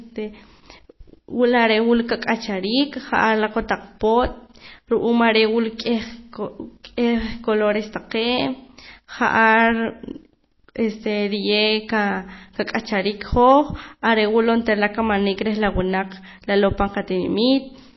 este wula are' qak'achariik ja'ar la kotaq po't ru'uum are' wula k'ej k'eh colores taqee' ja'ar este riye' qa qak'acharrik hoj are' wula onteera la kamanik reh la wunaq laloo' pan qatinimiit